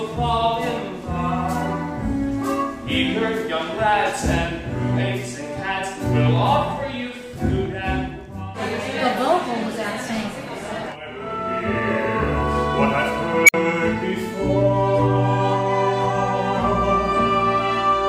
fall in line. Eager young lads and mates and cats will all